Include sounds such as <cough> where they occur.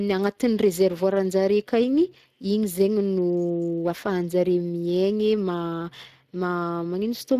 <hesitation> agnatin'ny rezervoaranjare aka igny, igny zegny no ahafahanjare miaigny ma- ma- manigno izt teo